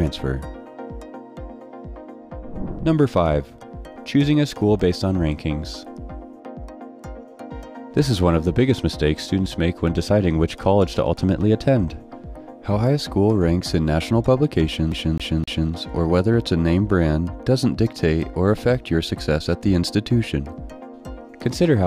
transfer. Number 5. Choosing a school based on rankings. This is one of the biggest mistakes students make when deciding which college to ultimately attend. How high a school ranks in national publications or whether it's a name brand doesn't dictate or affect your success at the institution. Consider how